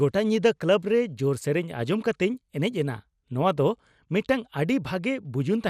ᱜᱚᱴᱟ ᱧᱤᱫᱟᱹ ᱠᱞᱟᱵ ᱨᱮ ᱡᱳᱨᱮ ᱥᱮᱨᱮᱧ ᱟᱸᱡᱚᱢ ᱠᱟᱛᱮᱧ ᱮᱱᱮᱡ ᱮᱱᱟ ᱾ ᱱᱚᱣᱟ ᱫᱚ ᱢᱤᱫᱴᱟᱝ ᱟᱹᱰᱤ ᱵᱷᱟᱜᱮ ᱵᱩᱡᱩᱱ